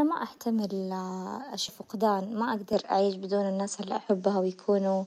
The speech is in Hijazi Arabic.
ما احتمل اشعر الفقدان، ما اقدر اعيش بدون الناس اللي احبها، ويكونوا